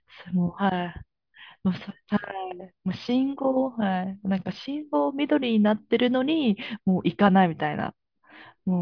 すもう、はい。もうそはい。もう信号、はい。なんか信号緑になってるのに、もう行かないみたいな。